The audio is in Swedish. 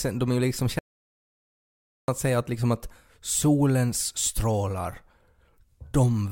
ju, de är ju liksom att säga att, liksom att solens strålar, de